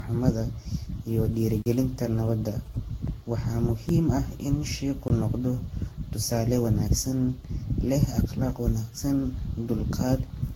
xumada iyo dhiirrigelinta nabadda. Waxaa muhiim ah in sheekhu noqdo tusaale wanaagsan, leh akhlaaq wanaagsan, dulqaad